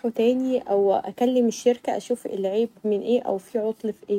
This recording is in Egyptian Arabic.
تاني او اكلم الشركه اشوف العيب من ايه او فيه عطل في ايه.